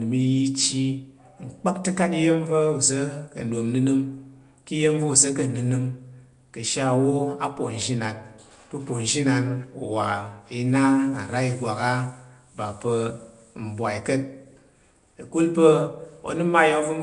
unəm iyi chit n pak ticat iya̱m va̱ oza̱ kang ɗon n nəm ka̱she awo apouthinan to porthinan wa na nra ìgwak a bapa mbwai ka̱t ka̱kul pa̱ onəm mma ya ovəngva̱